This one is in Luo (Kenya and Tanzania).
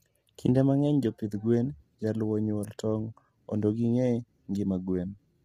kinde mangeny jopidh gwen jaluo nyuol tong ondo gingee ngima gwen